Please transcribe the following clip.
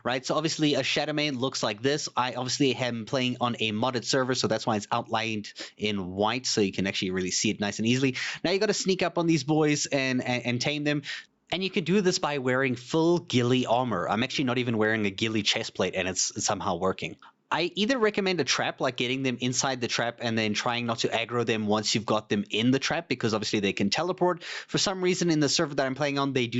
right? So obviously a main looks like this. I obviously am playing on a modded server, so that's why it's outlined in white, so you can actually really see it nice and easily. Now you got to sneak up on these boys and, and, and tame them. And you can do this by wearing full ghillie armor. I'm actually not even wearing a ghillie chestplate and it's somehow working. I either recommend a trap, like getting them inside the trap and then trying not to aggro them once you've got them in the trap, because obviously they can teleport. For some reason, in the server that I'm playing on, they do